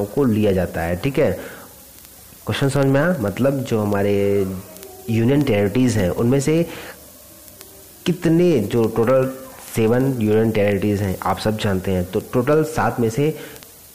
को लिया जाता है ठीक है क्वेश्चन समझ में आया मतलब जो हमारे यूनियन टेरिटरीज़ हैं उनमें से कितने जो टोटल सेवन यूनियन टेरिटरीज़ हैं आप सब जानते हैं तो टोटल सात में से